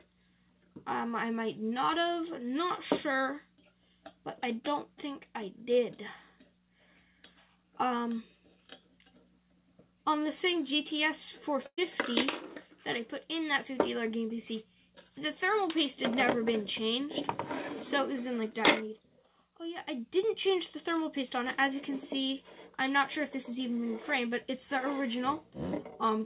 Um, I might not have, not sure, but I don't think I did. Um, on the same GTS 450 that I put in that $50 game PC, the thermal paste had never been changed, so it was in like dire need. Oh yeah, I didn't change the thermal paste on it. As you can see, I'm not sure if this is even in the frame, but it's the original. Um,